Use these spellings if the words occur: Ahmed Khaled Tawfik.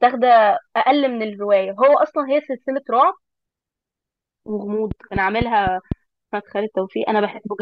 متاخده اقل من الروايه هو اصلا هي سلسله رعب وغموض كان عاملها احمد خالد توفيق انا بحبه